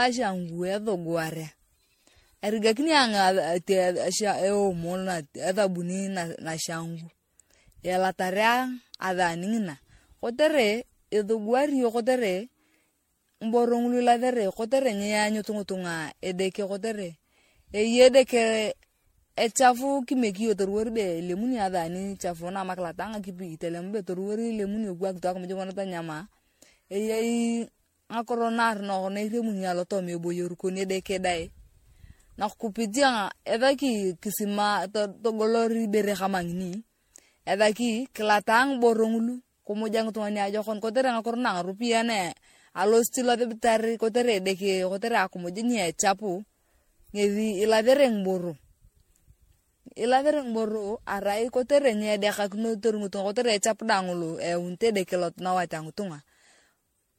ashangu ethuguware erigaku ayong eomo ethabuni nashanguu elataree athaani ngina kotere ithugawari iyong kotere ngiboro ngulu ilathare kotere nyeanyutu ngitunga edeko kotere eyei edeke echafu kimiek iyong be toruwor be ilemuni iyong athani kilota a ngakipi be toruwor be ilemuni iyong ta kiwak akimuj kongina tonyomaa eyei ngakiro naaronok na iriamuni iyong alotwana eboyor kon edeke dang nakupitia ethaki kithimaar kori togoloor ibeere kama ngini ethaki kilata ngiboro ngulu kimuja ngitunga niajokon kotere edeke kotere akimuj na echapu ngethi ilathare ngiboro ilathere ngiboro arai kotere nye edakinoo ngitunga kotere echap daae ngolo eaunit edeke nawat a ngitunga